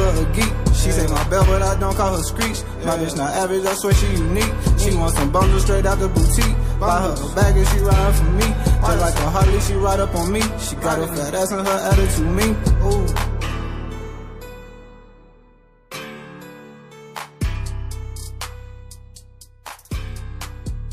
her a geek. She say my bell, but I don't call her screech. My bitch not average, I swear she unique. She want some bundles straight out the boutique. Buy her a bag and she riding for me. Just like a Harley, she ride up on me. She got a fat ass and her attitude mean. Ooh.